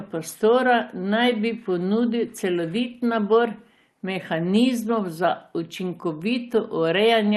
prostora naj bi ponudil celovit nabor mehanizmov za učinkovito urejanje